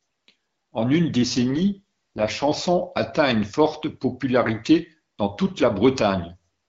En une décennie, la chanson atteint une forte popularité dans toute la Bretagne.